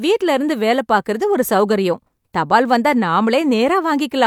வீட்ல இருந்து வேலை பாக்கிறது ஒரு சௌகர்யம், தபால் வந்தா நாமளே நேரா வாங்கிக்கலாம்.